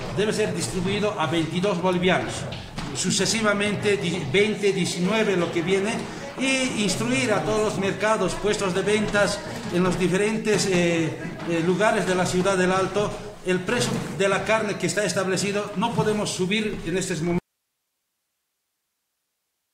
debe ser distribuido a 22 bolivianos, sucesivamente 20, 19 lo que viene, y instruir a todos los mercados, puestos de ventas en los diferentes eh, eh, lugares de la ciudad del Alto. El precio de la carne que está establecido no podemos subir en estos momentos